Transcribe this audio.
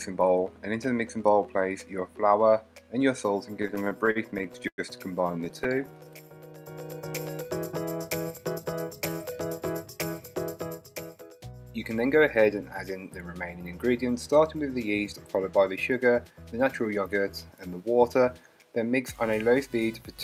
bowl and into the mixing bowl place your flour and your salt and give them a brief mix just to combine the two. You can then go ahead and add in the remaining ingredients starting with the yeast followed by the sugar, the natural yoghurt and the water then mix on a low speed for 2